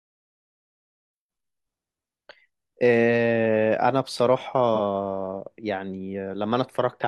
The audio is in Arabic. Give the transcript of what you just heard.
آه، انا بصراحة يعني آه، لما انا اتفرجت على